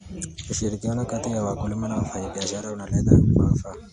Ushirikiano kati ya wakulima na wafanyabiashara unaleta manufaa.